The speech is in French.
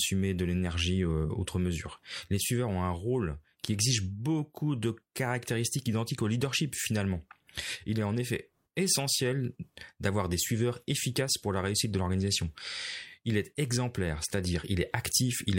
consommer de l'énergie euh, autre mesure. Les suiveurs ont un rôle qui exige beaucoup de caractéristiques identiques au leadership finalement. Il est en effet essentiel d'avoir des suiveurs efficaces pour la réussite de l'organisation il est exemplaire, c'est-à-dire il est actif, il